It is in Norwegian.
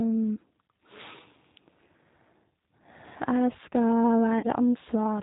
Jeg skal være ansvarlig,